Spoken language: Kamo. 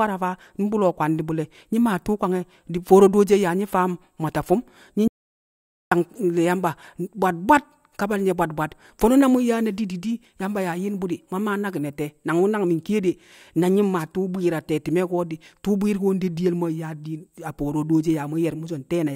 bwa̱ra̱ nbu̱ lo̱ kwa̱ndi̱ bu̱le̱ nyi̱ ma̱ tu̱u̱ kwna̱gye̱ di̱ fo̱o̱ro̱ lo̱chi̱ye̱ ya̱nyi̱ fa̱a̱m mwa̱to̱ fi̱m nyi̱ cha̱ng ne̱ ya̱mba̱ bwa̱t bwa̱t ka̱ba̱ha̱nge̱ bwa̱t bwa̱t fo̱o̱no̱ na̱ mu̱ng ya̱ na̱ di̱-di̱-di̱? mu̱ng ma̱a̱ nna̱ki̱ng te̱? na̱ng wu̱ mi̱ng kye̱de̱ na̱ mu̱ng ma̱a̱ tu̱u̱ bwi̱i̱r a̱te̱ti̱mo̱ko̱di̱ tu̱u̱ bwi̱r ya̱ng a̱de̱di̱ye̱lmo̱ ya̱ u̱ya̱ng ya̱chi̱ nte̱? Ya̱ mu̱ ya̱ng a̱ ye̱chu̱nte̱ na̱ na̱